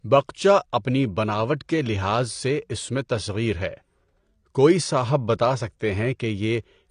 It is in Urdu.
بقچہ اپنی بناوٹ کے لحاظ سے اسمِ تصغیر ہے۔ کوئی صاحب بتا سکتے ہیں کہ یہ